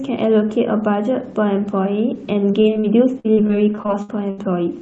can allocate a budget by employee and gain reduced delivery cost per employee